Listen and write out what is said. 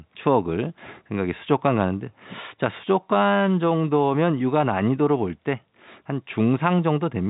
추억을 생각에 수족관 가는데 자, 수족관 정도면 육아 난이도로 볼때 한 중상 정도